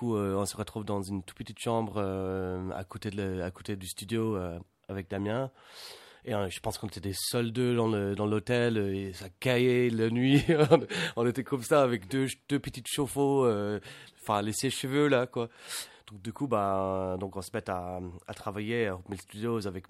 coup, euh, on se retrouve dans une toute petite chambre euh, à, côté de à côté du studio avec Damien. Et je pense qu'on était des seuls deux dans, dans l'hôtel et ça caillait la nuit. on était comme ça avec deux, deux petites chauffe-eau, enfin les sèche-cheveux là quoi. Donc, du coup, bah, donc on se met à, travailler à Studios avec